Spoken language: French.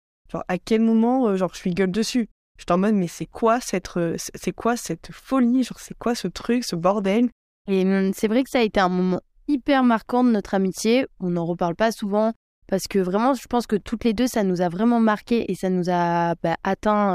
Genre à quel moment euh, genre je suis gueule dessus je t'en mode mais c'est quoi cette euh, c'est quoi cette folie genre c'est quoi ce truc ce bordel et hum, c'est vrai que ça a été un moment hyper marquant de notre amitié. On n'en reparle pas souvent parce que vraiment, je pense que toutes les deux, ça nous a vraiment marqué et ça nous a bah, atteint